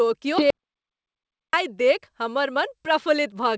Tokyo cherry फुलेनाइ देखि हमर मन प्रफुल्लित भऽ